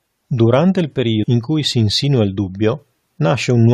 Durante il periodo in cui si insinua il dubbio, nasce un